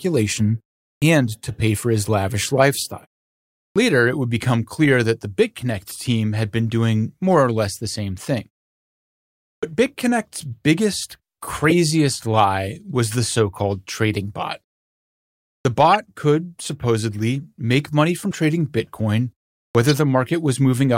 speculation and to pay for his lavish lifestyle. Later, it would become clear that the BitConnect team had been doing more or less the same thing. But BitConnect's biggest, craziest lie was the so called trading bot. The bot could supposedly make money from trading Bitcoin, whether the market was moving